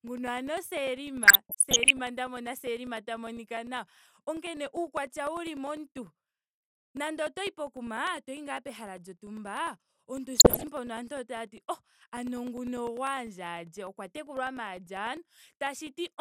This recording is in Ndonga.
Nguno ano o selma? Nda mona selma ta monika nawa. Onkene uukwatya wuli momuntu. nando otoyi pokuma. toyi ngaa pehala lyontumba omuntu to zi mpono aantu otaaati oh! Ano nguno ogwaandja lye? Okwa tekulwa maalye ano? Tashiti